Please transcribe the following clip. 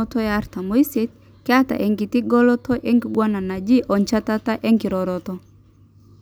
eartam oisiet, XXYY keeta enkiti goloto enkiguana naje oenchetata enkiroroto.